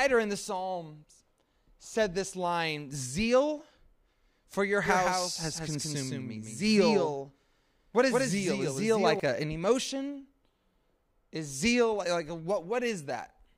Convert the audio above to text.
in the Psalms said this line Zeal for your house has consumed me. Zeal. What is zeal? Is zeal like a, an emotion? Is zeal like what? What is that?